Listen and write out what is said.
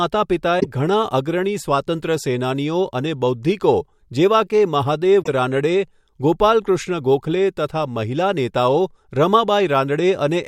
માતા પિતાએ ઘણા અગ્રણી સ્વાતંત્ર્ય સેનાનીઓ અને બૌદ્ધિકો જેવા કે મહાદેવ રાનડે, ગોપાલ કૃષ્ણ ગોખલે તથા મહિલા નેતાઓ રમાબાઈ રાનડે અને